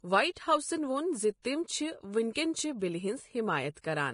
White ہاؤسَن ووٚن زِ تِم چھِ وینکٮ۪نچہِ بِلہِ ہٕنٛز حِمایت کران۔